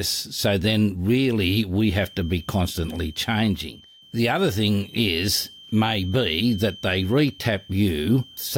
So then, really, we have to be constantly changing. The other thing is may be that they retap you so